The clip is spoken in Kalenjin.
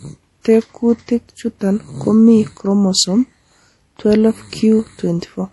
Tekutik chuton komi chromosome 12q24.